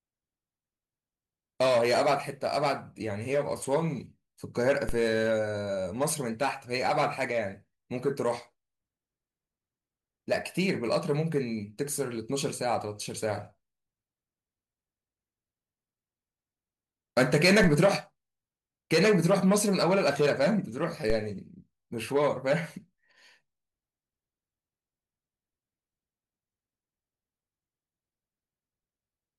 اه هي ابعد حته ابعد يعني هي واسوان في القاهره في مصر من تحت فهي ابعد حاجه يعني ممكن تروح لا كتير بالقطر ممكن تكسر ال 12 ساعه 13 ساعه فانت كانك بتروح كانك بتروح مصر من اولها لاخرها فاهم بتروح يعني مشوار فاهم